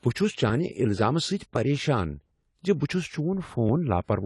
چھس چانہ الزامہٕ سۭتۍ پریشان ز بہٕ چھس چون فون لاپروٲیی